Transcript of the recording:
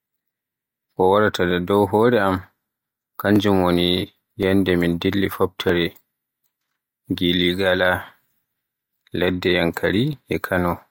ko waraata dow hore am, kanjum woni yannde min dilli foftere giligala ladde Yankari e Kano.